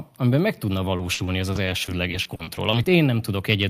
amiben meg tudna valósulni ez az elsődleges kontroll, amit én nem tudok egyedül